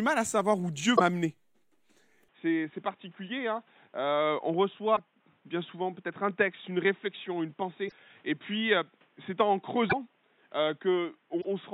mal à savoir où Dieu m'amener. C'est particulier, hein. euh, on reçoit bien souvent peut-être un texte, une réflexion, une pensée, et puis c'est en creusant euh, qu'on on se